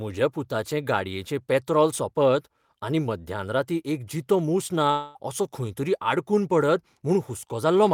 म्हज्या पुताचे गाडयेचें पॅत्रॉल सोंपत आनी मध्यान रातीं एक जितो मूस ना असो खंयतरी आडकून पडत म्हूण हुस्को जाल्लो